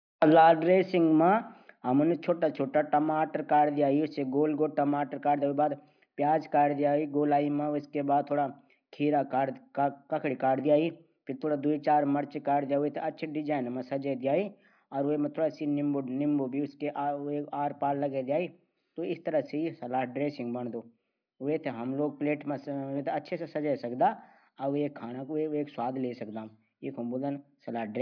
वाशिंग एक कपडा धूणा मसीन चा। जू अपण आप कपडो थे धुवे दींदी। मसीन मा पानी डिटर्जेंट और गर्मी कू उपयोग कैरी यह कपडो थे धूधी चा।